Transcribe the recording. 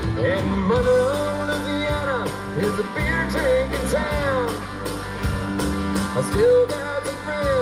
And Monroe Louisiana is a beer drinking town I still got some friends